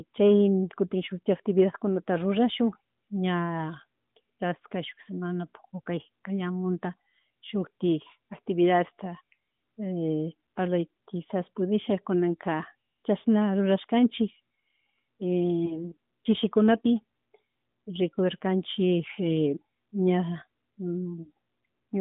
Chay kutin shutik actividadkunata rurashun ña kishas kashuk semanapuk o kay, kayamunta shuktik actividadesta parla kishas pudisha kunaka chashna rurashkanchik chishikunapi rikudurkanchik, ña